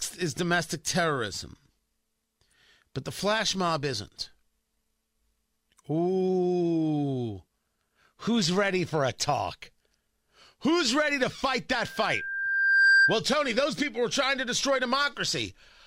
is domestic terrorism, but the flash mob isn't. Ooh. Who's ready for a talk? Who's ready to fight that fight? Well, Tony, those people were trying to destroy democracy.